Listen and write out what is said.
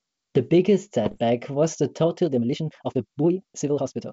The biggest setback was the total demolition of the Bhuj Civil hospital.